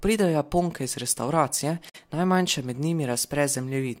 pridejo Japonke iz restavracije, najmanjša med njimi razpre zemljevid.